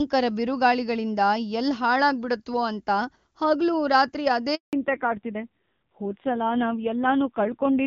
ಬಿರುಗಾಳಿಗಳಿಂದ ಎಲ್ಲ್‌ ಹಾಳಾಗ್ಬಿಡತ್ವೋ ಅಂತ ಹಗಲೂರಾತ್ರಿ ಅದೇ ಚಿಂತೆ ಕಾಡ್ತಿದೆ. ಹೋದ್ಸಲ ನಾವ್ ಎಲ್ಲನೂ ಕಳ್ಕೊಂಡಿದ್ದ್